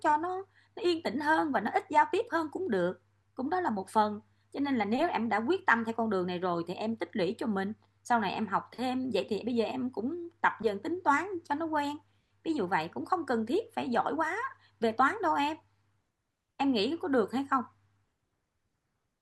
cho nó, nó yên tĩnh hơn và nó ít giao tiếp hơn cũng được. Cũng đó là một phần. Cho nên là nếu em đã quyết tâm theo con đường này rồi thì em tích lũy cho mình. Sau này em học thêm vậy thì bây giờ em cũng tập dần tính toán cho nó quen. Ví dụ vậy cũng không cần thiết phải giỏi quá về toán đâu em. Em nghĩ có được hay không?